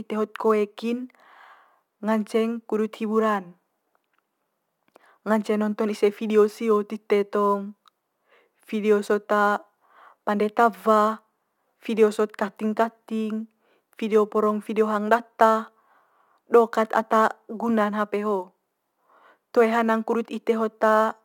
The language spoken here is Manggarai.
dite hot koe kin nganceng kudut hiburan. Ngance nonton ise vidio sio tite tong vidio sot pande tawa, vidio sot kating kating, vidio porong vidio hang data do kat ata guna'n hape ho toe hanang kudut ite hot